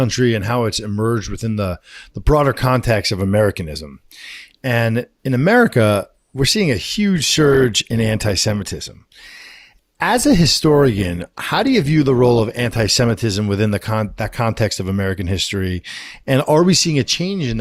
country and how it's emerged within the, the broader context of Americanism. And in America, we're seeing a huge surge in anti Semitism. As a historian, how do you view the role of anti Semitism within the con- that context of American history? And are we seeing a change in